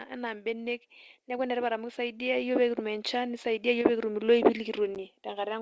ena beelek. Neeko paa esaidia yook pee kituum enchaan esaidia yook pee enkituum eloipi nikiwuene teng'ataa